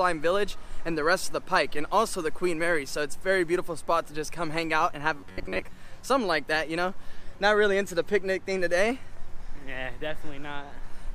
Village and the rest of the pike and also the Queen Mary. So it's a very beautiful spot to just come hang out and have a picnic, something like that, you know? Not really into the picnic thing today. Yeah, definitely not